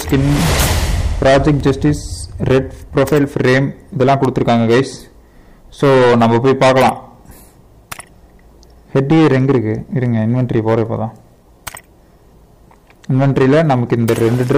skin project justice red profile frame இதெல்லாம் கொடுத்துருக்காங்க guys so நம்ம போய் பார்க்கலாம் ஹெட் கியர் எங்கே இருக்குது இருங்க இன்வென்ட்ரி போகிற இப்போ தான் இன்வென்ட்ரியில் நமக்கு இந்த ரெண்டு